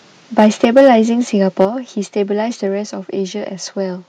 by stabilising Singapore he stabilised the rest of Asia as well